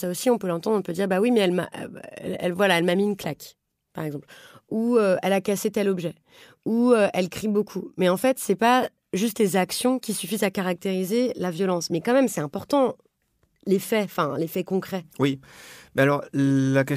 ça aussi, on peut l'entendre, on peut dire, bah oui, mais elle m'a, elle m'a mis une claque, par exemple. Ou elle a cassé tel objet où euh, elle crie beaucoup. Mais en fait, c'est pas juste les actions qui suffisent à caractériser la violence. Mais quand même, c'est important les faits, enfin les faits concrets. Oui. Mais alors, la